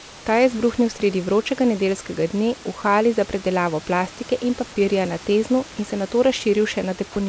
Ta je izbruhnil sredi vročega nedeljskega dne v hali za predelavo plastike in papirja na Teznu in se nato razširil še na deponijo.